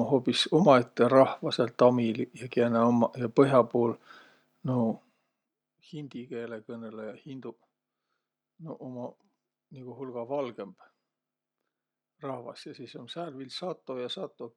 hoobis umaette rahvaq sääl, tamiliq ja kiä nä ummaq, ja põh'a puul nuuq hindi keele kõnõlõjaq, hinduq, nuuq umaq nigu hulga valgõmb rahvas. Ja sis um sääl viil sato sa sato